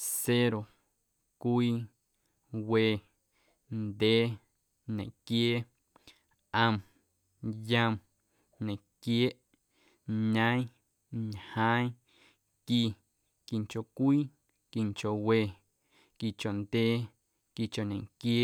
Cero, cwii, we, ndyee, ñeꞌquiee, ꞌom, yom, ñeꞌquieeꞌ, ñeeⁿ, ñjeeⁿ, qui, quinchoꞌcwii, quinchoꞌwe, quinchoꞌndyee, quinchoꞌ ñequiee,